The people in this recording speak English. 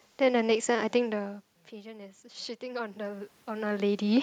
then the next one I think the pigeon is shitting on the on a lady